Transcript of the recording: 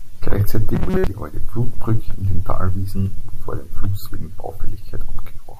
Gleichzeitig wurde die alte Flutbrücke in den Talwiesen vor dem Fluss wegen Baufälligkeit abgebrochen.